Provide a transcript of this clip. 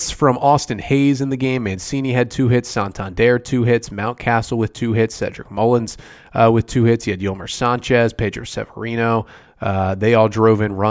from Austin Hays in the game. Mancini had two hits, Santander two hits, Mountcastle with two hits, Cedric Mullins uh, with two hits. He had Yolmer Sanchez, Pedro Severino. Uh, they all drove in